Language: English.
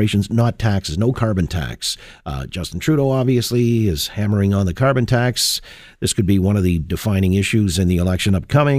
not taxes, no carbon tax. Uh, Justin Trudeau obviously is hammering on the carbon tax. This could be one of the defining issues in the election upcoming.